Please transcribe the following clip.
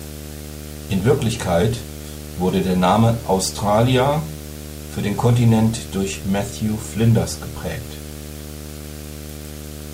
In Wirklichkeit wurde der Name "Australia" für den Kontinent durch Matthew Flinders geprägt.